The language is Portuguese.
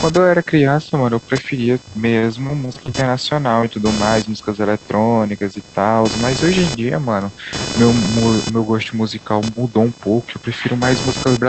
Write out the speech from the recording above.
Quando eu era criança, mano, eu preferia mesmo música internacional e tudo mais, músicas eletrônicas e tal, mas hoje em dia, mano, meu, mu- meu gosto musical mudou um pouco, eu prefiro mais músicas